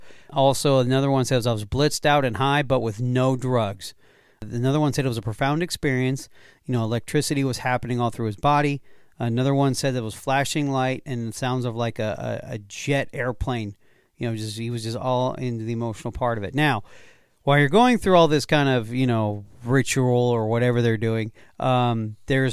Also, another one says I was blitzed out and high, but with no drugs. Another one said it was a profound experience. You know, electricity was happening all through his body. Another one said it was flashing light and sounds of like a, a, a jet airplane. You know, just he was just all into the emotional part of it. Now, while you're going through all this kind of you know ritual or whatever they're doing, um, there's